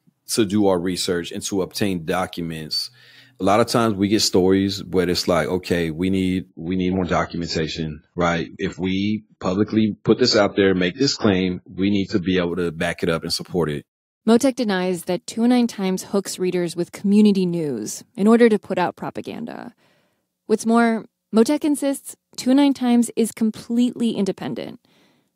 to do our research and to obtain documents. A lot of times we get stories where it's like, okay, we need we need more documentation, right? If we publicly put this out there, make this claim, we need to be able to back it up and support it. Motec denies that 209 Times hooks readers with community news in order to put out propaganda. What's more, Motec insists 209 Times is completely independent.